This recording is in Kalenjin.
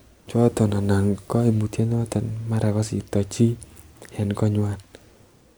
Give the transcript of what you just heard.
choton anan koimutyet noton be mara kosirto chii en konywan